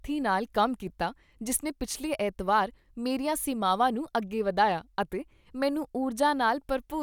ਨਾਲ ਕੰਮ ਕੀਤਾ ਜਿਸਨੇ ਪਿਛਲੇ ਐਤਵਾਰ ਮੇਰੀਆਂ ਸੀਮਾਵਾਂ ਨੂੰ ਅੱਗੇ ਵਧਾਇਆ ਅਤੇ ਮੈਨੂੰ ਊਰਜਾ ਨਾਲ ਭਰਪੂਰ